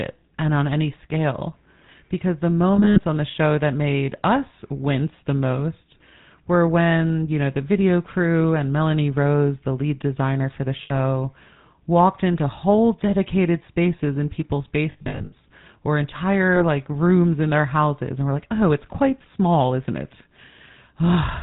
and on any scale? Because the moments on the show that made us wince the most were when, you know, the video crew and Melanie Rose, the lead designer for the show, walked into whole dedicated spaces in people's basements or entire like rooms in their houses and we're like, "Oh, it's quite small, isn't it?"